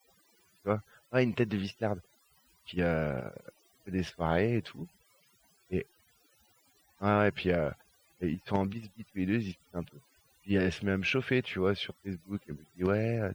Tu vois? Ouais, une tête de vislarde. Puis, euh, on fait des soirées et tout. Et, ouais, ouais, puis, euh, et ils sont en bisbis tous les deux, ils se disputent un peu. Puis, elle se met à me chauffer, tu vois, sur Facebook. Elle me dit, ouais, euh,